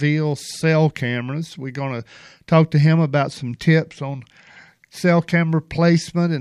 reveal cell cameras. We're going to talk to him about some tips on cell camera placement and